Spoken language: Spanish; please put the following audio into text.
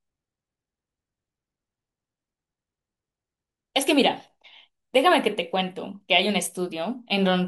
Es que mira, déjame que te cuento que hay un estudio en donde